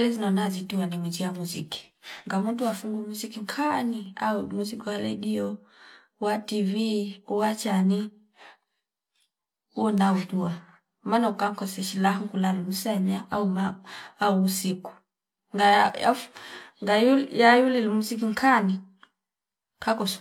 yuili zinanda zituya nemwi jia muziki ngamutwa fungu mziki nkani au muziki wa ledio wa tivi uwachani uo nawetula maana uka nkosishi na hukula duku sanya au maa au usiku ngaya yaf ngayuli yayuli lumsiku nkani kakos